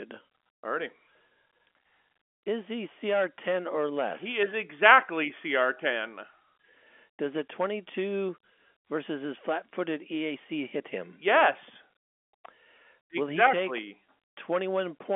Alrighty. Is he CR 10 or less? He is exactly CR 10. Does a 22 versus his flat-footed EAC hit him? Yes. Will exactly. he take 21